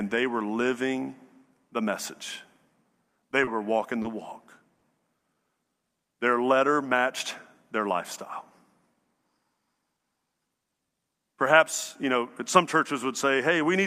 they were living the message. They were walking the walk. Their letter matched their lifestyle. Perhaps, you know, some churches would say, hey, we need